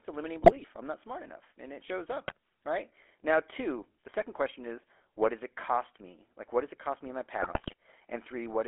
that's a limiting belief. I'm not smart enough. And it shows up, right? Now, two, the second question is what does it cost me? Like, what does it cost me in my past? And three, what